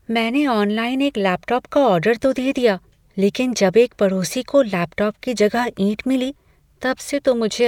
मैंने ऑनलाइन एक लैपटॉप का ऑर्डर तो दे दिया, लेकिन जब एक पड़ोसी को लैपटॉप की जगह ईंट मिली, तब से तो मुझे